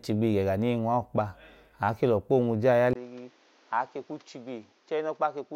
chigbihi g’eꞌga ne, nwaa ọkpaa, aa ke l’ọkpa onwuje a ya ligii a ke kuu chigbihi chẹẹ unọ kpa kee ku